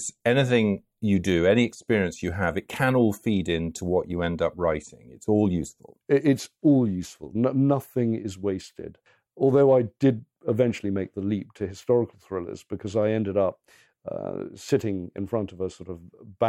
anything you do, any experience you have, it can all feed into what you end up writing. It's all useful. It's all useful. No, nothing is wasted. Although I did eventually make the leap to historical thrillers because I ended up uh, sitting in front of a sort of